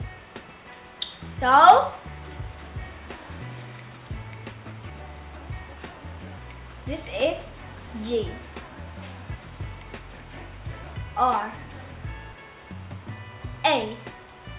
So, this is G. R. A.